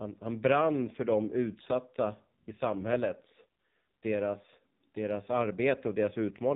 han, han brann för de utsatta i samhället. deras, deras arbete och deras utmaningar